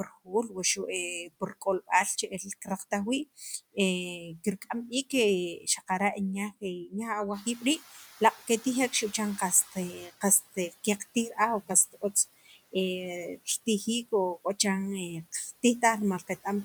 pir jul wuxu' pi rik'olb'al che'el kiraqataj wii', kirk'am b'iik xaqara' e nik'yaj awajiib' rii' laaq' ketijek xu' chan qaste qaste qatij ra'aj qast otz ritijiik k'o chiran qatij taj rimal qet- amt